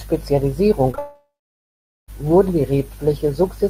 Spezialisierung wurde die Rebfläche